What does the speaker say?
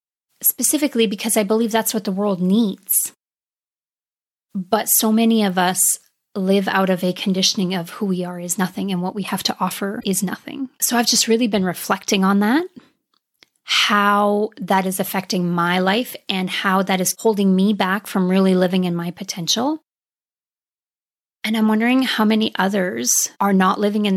specifically because I believe that's what the world needs. But so many of us live out of a conditioning of who we are is nothing and what we have to offer is nothing. So I've just really been reflecting on that, how that is affecting my life and how that is holding me back from really living in my potential. And I'm wondering how many others are not living in